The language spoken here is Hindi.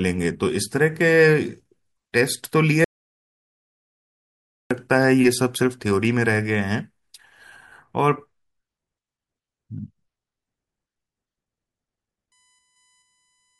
चलेंगे तो इस तरह के टेस्ट तो लिए लगता है ये सब सिर्फ थ्योरी में रह गए हैं और